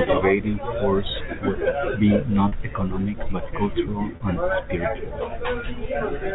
motivating force would be not economic but cultural and spiritual.